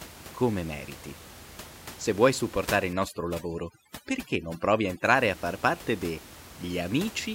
come meriti. Se vuoi supportare il nostro lavoro, perché non provi a entrare a far parte degli amici